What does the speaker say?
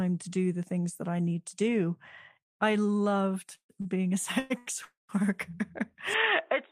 to do the things that I need to do. I loved being a sex worker. it sounds